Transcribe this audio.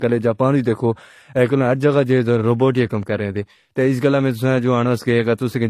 کرنے۔ جاپان وچ دیکھو، اے کوئی نئیں ہر جگہ ہی کام کرنے دے۔ تے اس گلاں وچ تساں جو آکھدے او، اس دا مطلب اے کہ